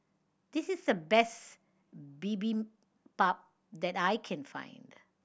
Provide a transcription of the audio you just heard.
this is the best Bibimbap that I can find